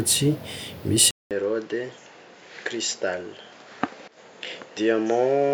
misy emeraude, cristal, diamand